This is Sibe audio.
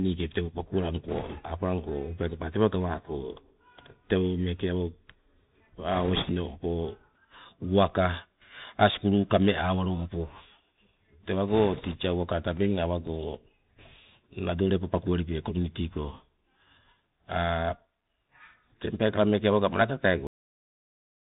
niike tewo pakuwalangko, apalangko peekaba tewa gawako, tewo meeke awo osinongpo a' uwaka kameawalumampo. Tewago o tisia uwaka tabeng awago nado lepo pakuwelipe kominiti ko, teng peekala meeke awaga malaka teego tabeng